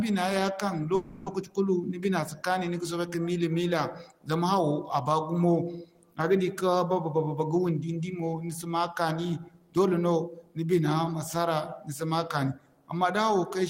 bina ya kaŋ lokaci kulu, ni bina si kaanu, ni ga soobay ka miila-miila zama hawo a baa gumo a ga dira ka bababa ka wundi da ni di mo ni si ma kaani doole no ni bina ma sara, ni si ma kaani. Amma da hawo kay